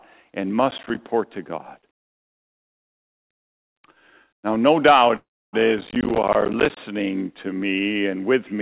and must report to God. Now, no doubt, as you are listening to me and with